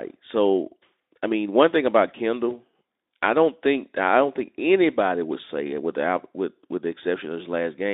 So, I mean, one thing about Kendal, I don't think I don't think anybody would say it with the with with the exception of his last game